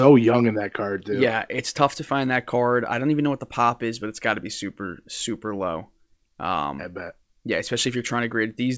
young in that card, dude. Yeah, it's tough to find that card. I don't even know what the pop is, but it's got to be super super low. Um, I bet. Yeah, especially if you're trying to grade it these